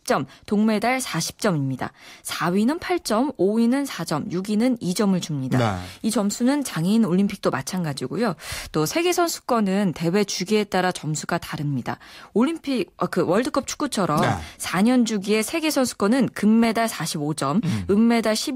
동메달 40점입니다. 4위는 8점, 5위는 4점, 6위는 2점을 줍니다. 네. 이 점수는 장애인 올림픽도 마찬가지고요. 또 세계 선수권은 대회 주기에 따라 점수가 다릅니다. 올림픽 어, 그 월드컵 축구처럼 네. 4년 주기에 세계 선수권은 금메달 45점, 음. 은메달